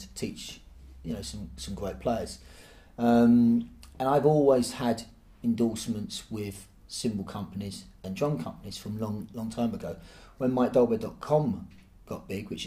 teach, you know, some, some great players. Um, and I've always had endorsements with cymbal companies and drum companies from long long time ago. When MikeDolbear.com got big, which